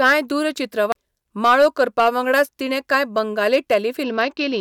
कांय दूरचित्रवाणी माळो करपावांगडाच तिणें कांय बंगाली टेलिफिल्मांय केलीं.